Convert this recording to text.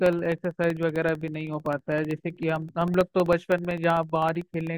exercise वगैरह भी नहीं हो पाता है जैसे कि हम हम लोग तो बचपन में जहाँ बाहर ही खेलने